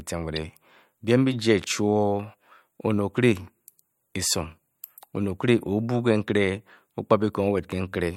be jer chur be sae